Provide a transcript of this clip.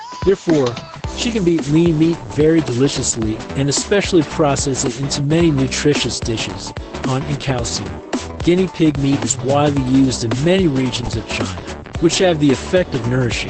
Therefore, she can beat lean meat very deliciously and especially process it into many nutritious dishes on in calcium. Guinea pig meat is widely used in many regions of China, which have the effect of nourishing,